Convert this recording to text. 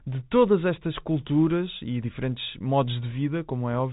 de todas estas culturas e diferentes modos de vida, como é óbvio,